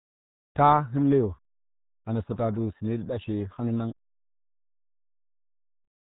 taa, hɨn leyo anə satə ati sɨne dɨ ɗa shee hananang,